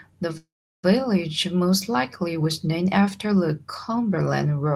The village most likely was named after the Cumberland